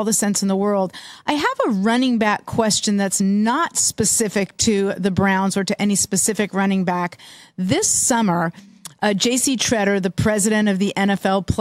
the sense in the world. I have a running back question that's not specific to the Browns or to any specific running back. This summer, uh, JC Tretter, the president of the NFL